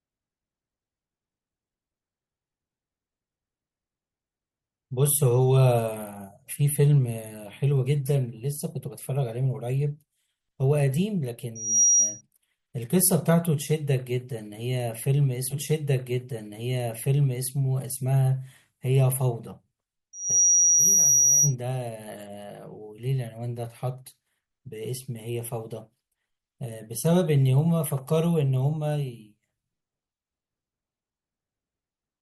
بص هو في فيلم حلو جدا لسه كنت بتفرج عليه من قريب هو قديم لكن آه، القصة بتاعته تشدك جدا هي فيلم اسمه اسمها هي فوضى آه، ليه العنوان ده آه، وليه العنوان ده اتحط باسم هي فوضى آه، بسبب ان هما فكروا ان هما ي-